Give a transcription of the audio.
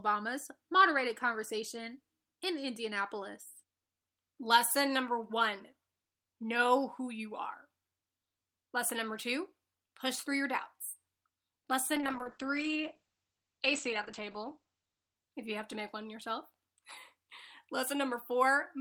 Obama's Moderated Conversation in Indianapolis. Lesson number one know who you are. Lesson number two push through your doubts. Lesson number three a seat at the table if you have to make one yourself. Lesson number four